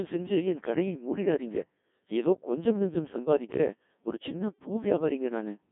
தயவுசெஞ்சு என் கடையை மூடிடாதீங்க, ஏதோ கொஞ்சம் நெஞ்சம் சம்பாதிக்குற ஒரு சின்ன பூ வியாபாரிங்க நானு.